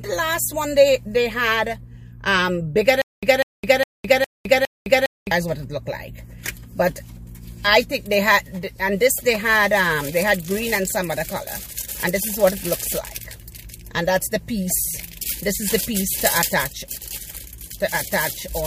the last one they, they had um, bigger than guys what it looked like. But I think they had, and this they had, um, they had green and some other color. And this is what it looks like. And that's the piece. This is the piece to attach, to attach